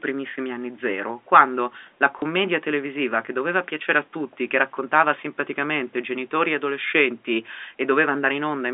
primissimi anni zero, quando la commedia televisiva che doveva piacere a tutti, che raccontava simpaticamente genitori e adolescenti e doveva andare in onda in